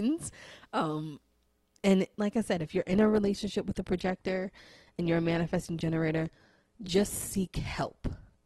um, and like I said, if you're in a relationship with a projector and you're a manifesting generator, just seek help.